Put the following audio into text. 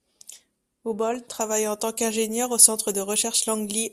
Houbolt travaille en tant qu'ingénieur au centre de recherche Langley